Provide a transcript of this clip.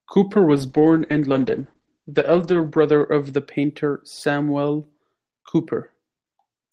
Cooper was born in London, the elder brother of the painter Samuel Cooper.